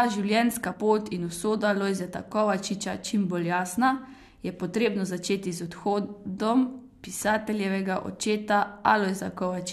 življenjska pot in usoda Lojzeta Kovačiča čim bolj jasna, je potrebno začeti z odhodom pisateljevega očeta Alojza